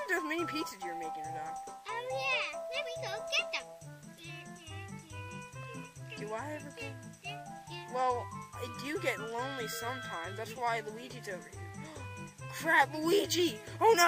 there's many pizzas you're making, Don. Oh yeah, let me go get them. Do I ever? Well, I do get lonely sometimes. That's why Luigi's over here. Crap, Luigi! Oh